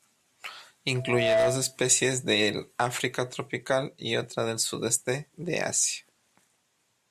Incluye dos especies; una del África tropical y otra del sudeste de Asia.